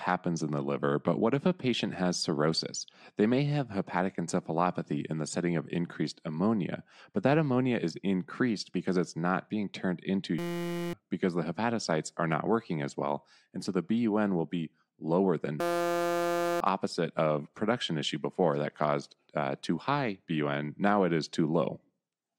happens in the liver, but what if a patient has cirrhosis? They may have hepatic encephalopathy in the setting of increased ammonia, but that ammonia is increased because it's not being turned into because the hepatocytes are not working as well, and so the BUN will be lower than opposite of production issue before that caused uh, too high BUN. Now it is too low.